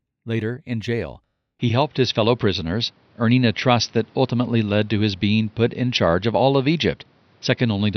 Later, in jail, he helped his fellow prisoners, earning a trust that ultimately led to his being put in charge of all of Egypt, second only to